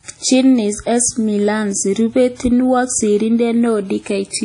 Gaudence S. Milianzi. Rupeihwot sirindeet neoo-Dkt